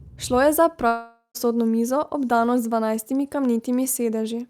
Šlo je za prastaro sodno mizo, obdano z dvanajstimi kamnitimi sedeži.